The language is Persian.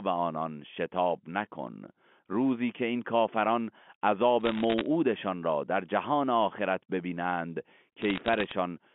آنان شتاب نکن روزی که این کافران عذاب موعودشان را در جهان آخرت ببینند کیفرشان